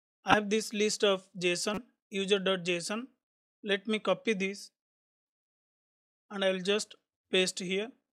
I have this list of JSON, user.json. Let me copy this and I will just paste here.